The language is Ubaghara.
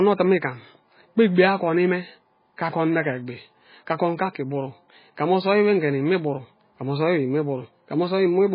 onno odum igam gbe egbi akwani mme ka kwon mme ge egbi ku kwon ka ke igburu igam ozoi nwi ini ima igburu ozoi nwe ima igburu ozoi nwe ima ighura